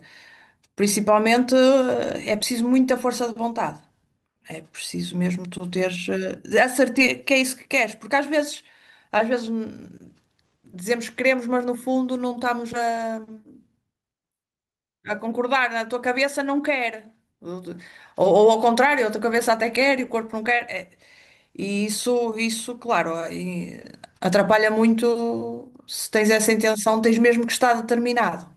Principalmente eh, é preciso muita força de vontade. É preciso mesmo tu teres eh, a certeza que, que é isso que queres. Porque às vezes, às vezes hum, dizemos que queremos, mas no fundo não estamos a a concordar, a tua cabeça não quer. Ou, ou ao contrário, a tua cabeça até quer e o corpo não quer. É, E isso, isso, claro, e atrapalha muito se tens essa intenção, tens mesmo que estar determinado.